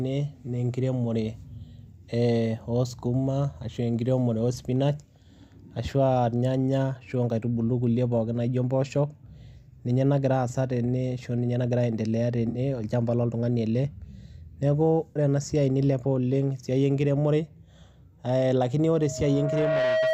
nee enkiremore ee oo sukuma ashu enkiremore oo spinach, ashu aa irnyanya ashu aa inkatubulu kulie pookin naijo impooshok, ninye nagira aasa tene ashu ninye nagira aendelea tene, olchamba loltung'ani ele. Neeku ore ena siai nilepa oleng' esiai enkiremore ee lakini ore esiai enkiremore kifaa